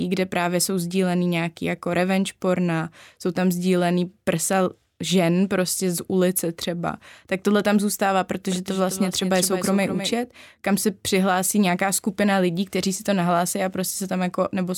kde právě jsou sdílený nějaký jako revenge porna, jsou tam sdílený prsa žen prostě z ulice třeba, tak tohle tam zůstává, protože to vlastně třeba je soukromý účet, kam se přihlásí nějaká skupina lidí, kteří si to nahlásí a prostě se tam jako, nebo